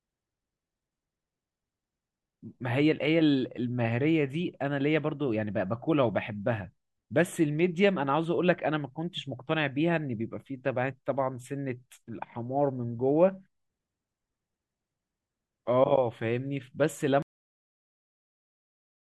ما هي ال- هي ال- المهريه دي انا ليا برضو يعني ب- باكلها وبحبها بس الميديم انا عاوز اقول لك انا ما كنتش مقتنع بيها ان بيبقى فيه طبعا طبعا سنه الحمار من جوه اه فاهمني بس لما